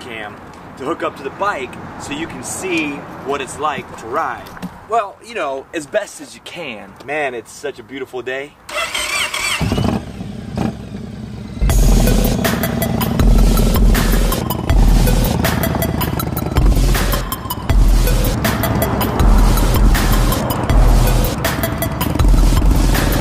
cam to hook up to the bike so you can see what it's like to ride. Well, you know, as best as you can. Man, it's such a beautiful day.